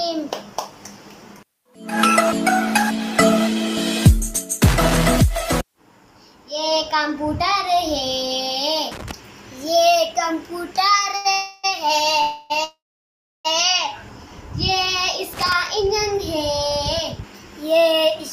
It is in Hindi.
him. ये कंप्यूटर है